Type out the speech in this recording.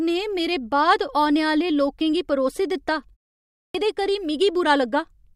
ने मेरे बाद औने आह्‌ले लोकें गी परोसी दित्ता एह्दे करी मिगी बुरा लग्गा।